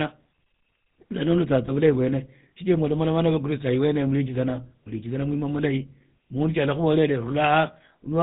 lalu uhula tsa bulahi bwene tsijjira muli bakristayo wene eyo murujitsana muritsan wmima mulahi mundu tsi alakhubola lelho rula no